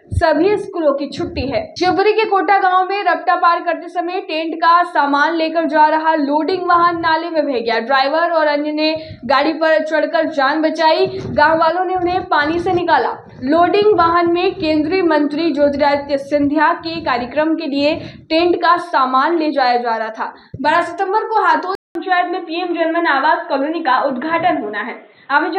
सभी स्कूलों की छुट्टी है शिवपुरी के कोटा गाँव में रपटा पार करते समय टेंट का सामान लेकर जा रहा लोडिंग वाहन नाले में बह गया ड्राइवर और अन्य ने गाड़ी पर चढ़कर जान बचाई गाँव वालों ने उन्हें ने पानी से निकाला लोडिंग वाहन में केंद्रीय मंत्री ज्योतिरादित्य सिंधिया के कार्यक्रम के लिए टेंट का सामान ले जाया जा रहा था बारह सितंबर को हाथोद पंचायत में पीएम जनमन आवास कॉलोनी का उद्घाटन होना है आगे